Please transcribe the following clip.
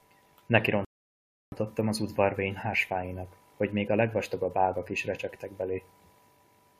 Nekirontottam az udvar vén hársfáinak, hogy még a legvastagabb ágak is recsegtek belé.